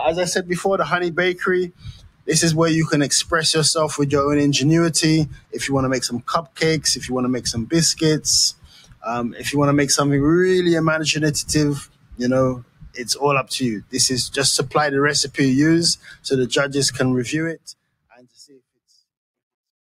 as I said before, the Honey Bakery. This is where you can express yourself with your own ingenuity. If you want to make some cupcakes, if you want to make some biscuits, um, if you want to make something really imaginative, you know, it's all up to you. This is just supply the recipe you use so the judges can review it and to see if it's if it's